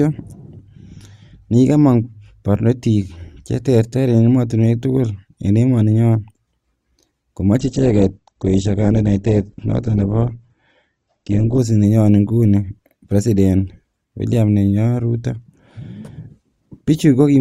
nekikomong barnotik cheterter en emotinwek tukul en emoni nyon komoche icheket koesho kandoinatet noton nebo kiongozi nenyon inguni [vs] president William nenyon Rutto, bichu ko